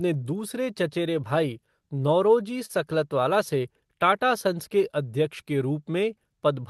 दूसरे चचेरे भाई नौरोजी सकलतवाला से टाटा संस के अध्यक्ष के रूप में